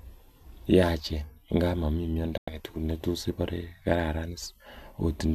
yachen ngap momii miandoo agetugul netos ibore kararan iis ot